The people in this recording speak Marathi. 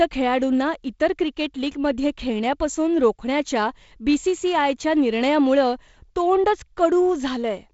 खेळाडूंना इतर क्रिकेट लीगमध्ये खेळण्यापासून रोखण्याच्या बी.सी.सी.आय.च्या निर्णयामुळं तोंडच कडू झालंय.